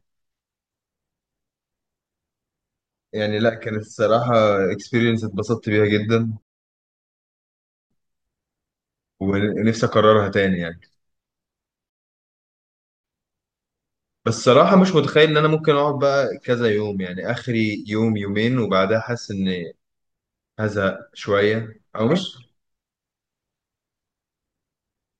يعني لا كانت الصراحه اكسبيرينس اتبسطت بيها جدا ونفسي اكررها تاني يعني بس الصراحه مش متخيل ان انا ممكن اقعد بقى كذا يوم يعني اخري يوم يومين وبعدها حاسس ان هزهق شويه او مش